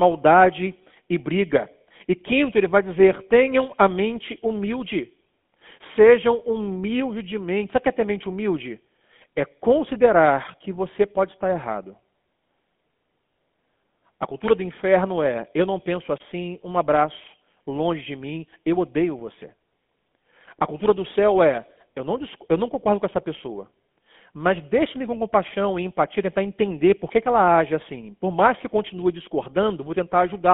maldade e briga. E quinto, ele vai dizer: tenham a mente humilde. Sejam humildes de mente. Sabe o que é ter mente humilde? É considerar que você pode estar errado. A cultura do inferno é: eu não penso assim, um abraço, longe de mim, eu odeio você. A cultura do céu é: eu não, eu não concordo com essa pessoa, mas deixe-me com compaixão e empatia tentar entender por que, que ela age assim. Por mais que eu continue discordando, vou tentar ajudá-la,